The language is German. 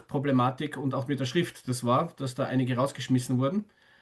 Sprachproblematik und auch mit der Schrift das war, dass da einige rausgeschmissen wurden.